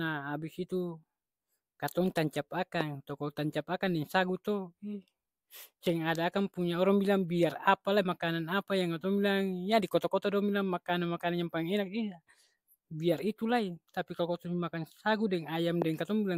nah abis itu katong tancap akang. Co kalo tancap akang deng sagu to, seng ada akang punya orang bilang biar apalai, makanan apa yang katong bilang ya di kota-kota dong bilang makanan-makanan yang paling enak. Biar itu lai, tapi kalo katong su makang sagu deng ayam deng katong bilang